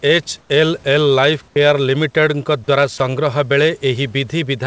HLL. Life care ଲିମିଟେଡ୍‌ଙ୍କ ଦ୍ୱାରା ସଂଗ୍ରହ ବେଳେ ଏହି ବିଧିବିଧାନକୁ